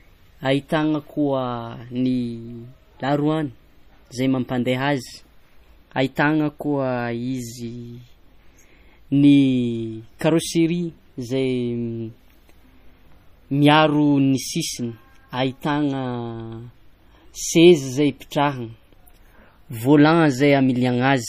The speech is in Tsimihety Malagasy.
ahitagna koa ny laroàny zay mampandaiha azy, ahitagna koa izy ny carosserie zay miaro ny sisiny, ahitagna sezy zay ipitrahagna, volan zay amiliagna